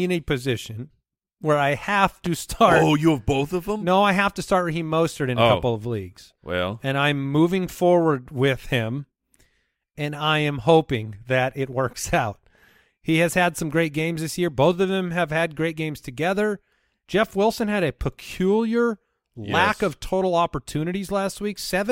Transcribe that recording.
in a position where I have to start. Oh, you have both of them? No, I have to start Raheem Mostert in oh. a couple of leagues. Well, and I'm moving forward with him." and I am hoping that it works out. He has had some great games this year. Both of them have had great games together. Jeff Wilson had a peculiar yes. lack of total opportunities last week. Seven